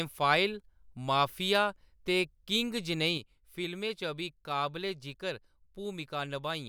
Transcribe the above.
File, mafia ते king जनेही फिल्में च बी काबले जिकर भूमिकां निभाइयां।